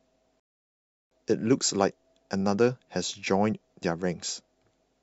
it looks like another has joined their ranks